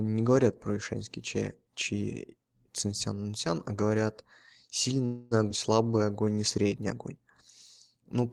не говорят про ишанский чай, чай цинсян-нунсян, а говорят сильный огонь, слабый огонь и средний огонь. Но ну,